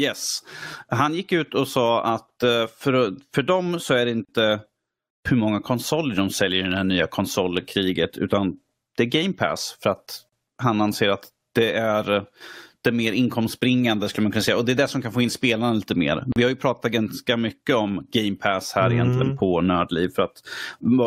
Yes. Han gick ut och sa att eh, för, för dem så är det inte hur många konsoler de säljer i det här nya konsolkriget utan det är Game Pass för att han anser att det är det mer inkomstbringande skulle man kunna säga och det är det som kan få in spelarna lite mer. Vi har ju pratat ganska mycket om Game Pass här mm. egentligen på Nördliv för att